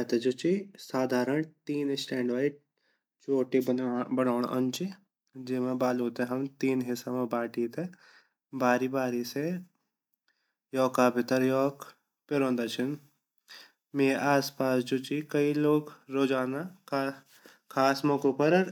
मेते जू ची साधारंड टी स्टाइल वाई छोटी बंदोड़ औंदी ची जेमा बालू ते हम तीन हिस्सा मा बाटी ते बारी-बारी से योका भीतर योक पिरोंदा छीन मेरा आसपास जु छिन लोग रोज़ाना अर ख़ास मोकू पर अर